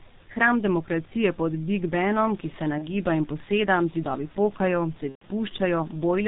Hram demokracije pod Big Benom, ki se nagiba in poseda, zidovi pokajo, cevi puščajo,